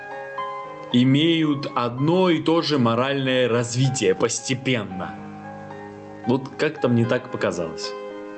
имеют одно и то же моральное развитие постепенно. Вот как-то мне так показалось.